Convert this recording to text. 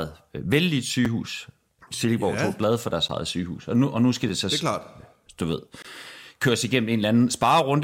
øh, vældigt sygehus. Silkeborg ja. er glad for deres eget sygehus. Og nu, og nu skal det så... Det er klart. Du ved køres igennem en eller anden sparerunde,